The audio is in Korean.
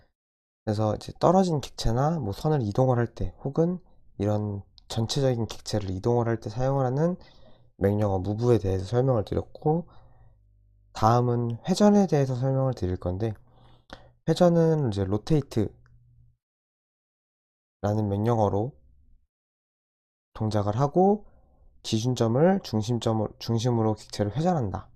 그래서 이제 떨어진 객체나 뭐 선을 이동을 할 때 혹은 이런 전체적인 객체를 이동을 할 때사용 하는 명령어 무브에 대해서 설명을 드렸고 다음은 회전에 대해서 설명을 드릴 건데 회전은 이제 로테이트 라는 명령어로 동작을 하고 기준점을 중심점으로, 중심으로 객체를 회전한다.